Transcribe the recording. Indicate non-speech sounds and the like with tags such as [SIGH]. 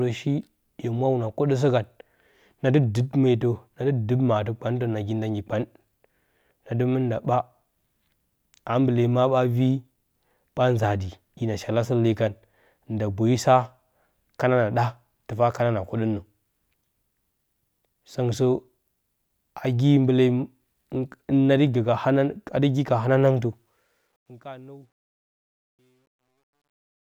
murə shi, hye mwa hwuna koɗəsə kan, na dɨ dɨɨ meetə na dɨ dɨt matɨ-kpantə, nagi nda nggi kpan nadɨ mɨn nda ɓaa, a mbale ma ɓa vii ɓa nzaadi hina shalasə lee kan, nda boyi sa kanapa ɗa, tɨfa kana na kwəɗən nə səngɨn sə agi knbali [HESITATION] hin nadi [HESITATION] gəka adɨ gi ka hananangtə dɨ hɨn kana nəw, hye murə hwoɗyi,